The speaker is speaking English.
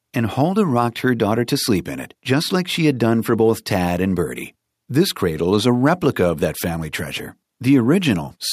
and Hulda rocked her daughter to sleep in it, just like she had done for both Tad and Bertie. This cradle is a replica of that family treasure. The original,